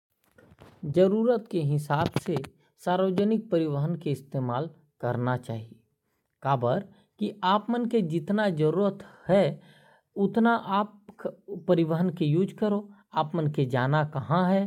मैं एक महीना में बहुत बार सरकारी परिवहन के इस्तेमाल कर थो। कहे बर ओहर सस्ता रहेल और मोर काम हर आसानी ले पूरा होजायल